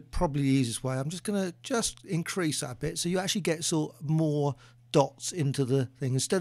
probably the easiest way. I'm just going to just increase that a bit so you actually get sort of more dots into the thing instead